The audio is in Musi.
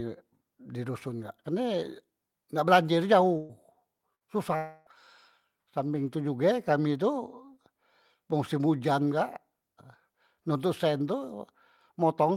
di duson kak, kerne nak belanje tu jaoh, susah sampeng tu juge kami tu mosem ujan kak nontot sen tu motong